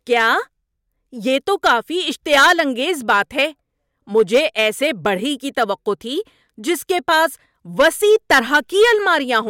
کیا؟ یہ تو کافی اشتعال انگیز بات ہے! مجھے ایسے بڑھئی کی توقع تھی جس کے پاس وسیع طرح کی الماریاں